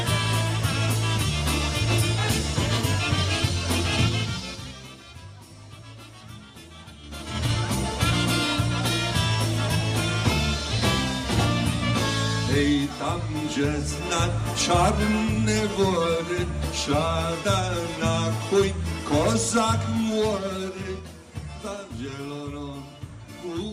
tam jest na czarne wory, siada na chuj kozak młody, za zieloną